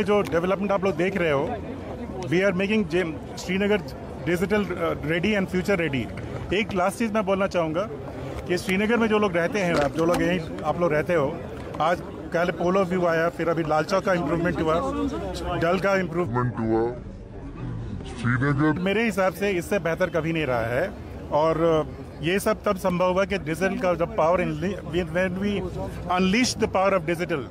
जो डेवलपमेंट आप लोग देख रहे हो we are making Srinagar digital ready and future ready एक लास्ट चीज़ मैं बोलना चाहूँगा कि श्रीनगर में जो लोग रहते हैं आप जो लोग यहीं आप लोग रहते हो आज कल पोलो व्यू आया फिर अभी लाल चौक का इम्प्रूवमेंट हुआ डल का इम्प्रूवमेंट हुआ श्रीनगर मेरे हिसाब से इससे बेहतर कभी नहीं रहा है और ये सब तब संभव हुआ कि डिजिटल का जब power when we unleash the power of digital